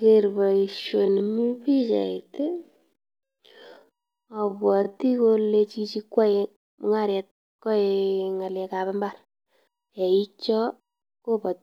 boishonii mi pichait i,abwoti kole Chichi koyoe mung'aret, koyoe ng'alekab imbaar. Eik Chon